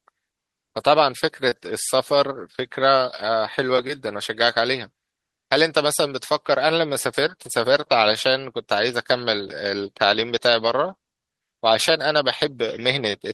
فطبعا فكرة السفر فكرة آه، حلوة جدا واشجعك عليها هل انت مثلا بتفكر انا لما سافرت سافرت علشان كنت عايز اكمل التعليم بتاعي بره وعشان انا بحب مهنة